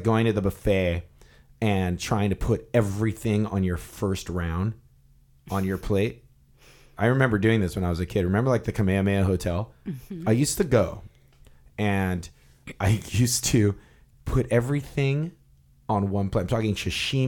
going to the buffet and trying to put everything on your first round on your plate i remember doing this when i was a kid remember like the kamehameha hotel mm-hmm. i used to go and i used to put everything on one plate i'm talking sashimi